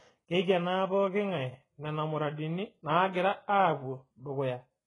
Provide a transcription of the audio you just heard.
Keikenaa pooki ng'ai nena muradini naagira aapuo dukuya